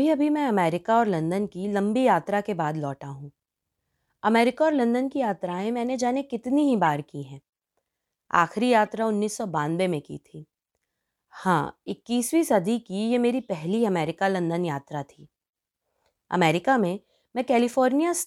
अभी मैं अमेरिका और लंदन की लंबी यात्रा के बाद लौटा हूँ अमेरिका और लंदन की यात्राएं मैंने जाने कितनी ही बार की हैं आखिरी यात्रा उन्नीस में की थी हाँ इक्कीसवीं सदी की ये मेरी पहली अमेरिका लंदन यात्रा थी अमेरिका में मैं कैलिफोर्निया